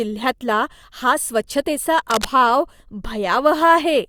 जिल्ह्यातला हा स्वच्छतेचा अभाव भयावह आहे.